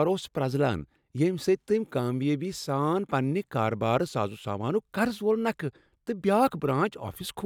اوس پرٛزلان ییٚمہِ سۭتۍتٔمۍ کامیٲبی سان پنٛنہِ کارٕبارساز و سامانک قرض وول نکھٕ تہٕ بیٛاکھ برانچ آفس